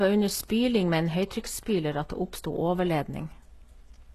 var under spyling med en høytrykksspyler at det oppsto overledning.